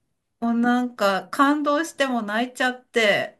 もうなんか感動しても泣いちゃって、